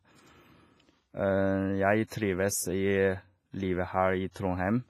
Jeg trives i livet her i Trondheim.